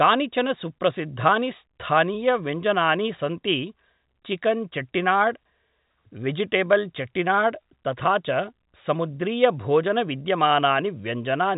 कानिचन सुप्रसिद्धानि स्थानीयव्यञ्जनानि सन्ति चिकन् चेट्टिनाड्, वेजिटेबल् चेट्टिनाड् तथा च समुद्रीयभोजनविद्यमानानि व्यञ्जनानि।